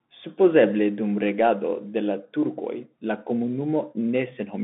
Supozeble dum regado de la turkoj la komunumo ne